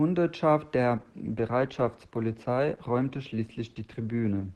Hundertschaft der Bereitschaftspolizei räumte schließlich die Tribüne.